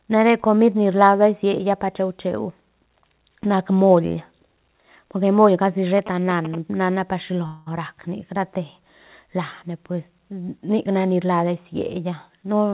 Na re comid ni rlasa siella cheu cheu nac moil porque moil casi sheta nan- nanapa shilo rac nic rate lane pues nic nac ni rlasa siella no